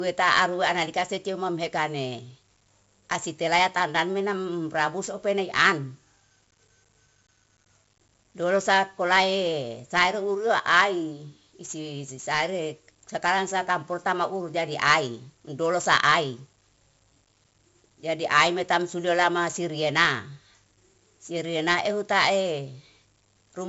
Tue taaru analika secuma mekane asitelaya tandan menam rapuso upene an. Dolo sa polae saeru ulua ai isi saire sakarang sakampol tama uru jadi ai, dolo sa ai jadi ai me tam suda lama siriena siriena ehu tae